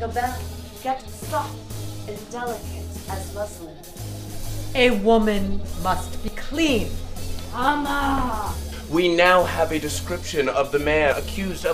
a bell, yet soft and delicate as muslin. A woman must be clean. Ama! We now have a description of the man accused of